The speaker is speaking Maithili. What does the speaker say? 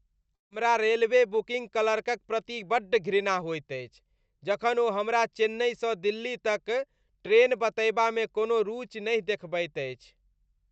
हमरा रेलवे बुकिंग क्लर्कक प्रति बड्ड घृणा होइत अछि जखन ओ हमरा चेन्नईसँ दिल्ली तक ट्रेन बतयबा मे कोनो रुचि नहि देखबैत अछि।